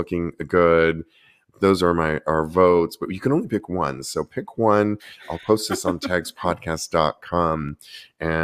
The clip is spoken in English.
looking good those are my our votes, but you can only pick one. So pick one. I'll post this on tagspodcast.com. And